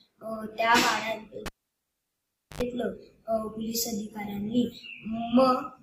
त्या बाळाचे घेतलं पोलीस अधिकाऱ्यांनी मग